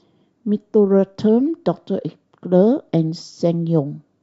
Mentholatum Doctor Oetker and Ssangyong